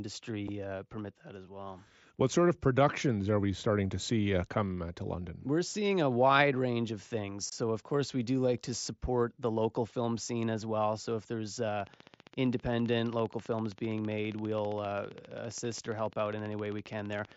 industry uh, permit that as well. What sort of productions are we starting to see uh, come uh, to London? We're seeing a wide range of things. So, of course, we do like to support the local film scene as well. So, if there's uh, independent local films being made, we'll uh, assist or help out in any way we can there.